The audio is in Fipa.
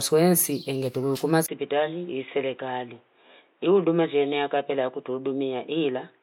swensi, enge tuluhukuma sipitali, isere kali. Hii uduma jenea kapela kutudumia ila.